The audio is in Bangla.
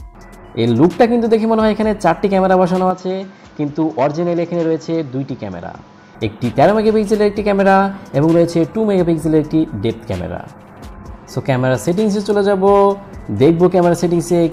এর লুকটা কিন্তু দেখে মনে হয় এখানে চারটি ক্যামেরা বসানো আছে কিন্তু অরিজিনাল এখানে রয়েছে দুইটি ক্যামেরা একটি তেরো মেগাপিক্সেলের একটি ক্যামেরা এবং রয়েছে টু মেগাপিক্সেলের একটি ডেপথ ক্যামেরা সো ক্যামেরা সেটিংসে চলে যাব দেখব ক্যামেরা সেটিংসে